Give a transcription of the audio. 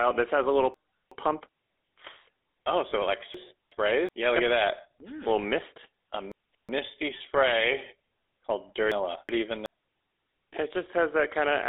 vial. This has a little pump. Oh, so it like sprays? Yeah, look yep. at that. Mm. Well, mist. A misty spray called Dirty Vanilla. It just has that kind of